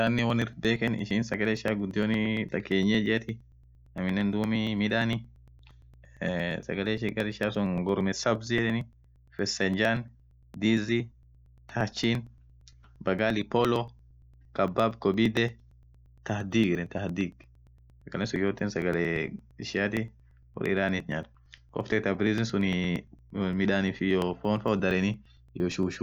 iranin won irritbeken ishin sagale ishian ghudionii takienyejiati aminen dhumii midani sagale ishin garishiasun gurmisabzi yedeni resejaan dizitachin bagalipolo kababkobidhe tahadiiren tahadik sagalesun yoten sagalee ishiati woreeran it nyaat koptetabrizi sunii midanif iyoo fon fa wodareni iyo shushu